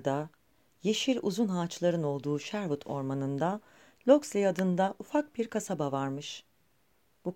yeşil uzun ağaçların olduğu Sherwood ormanında, Loxley adında ufak bir kasaba varmış. Bu